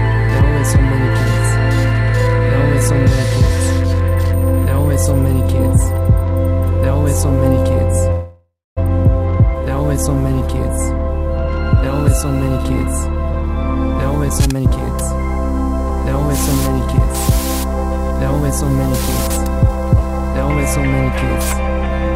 There are always so many kids. There are always so many kids. There are always so many kids. There are always so many so many kids. There are always so many kids. There are always so many kids. There are always so many kids. There are always so many kids. There are always so many kids. There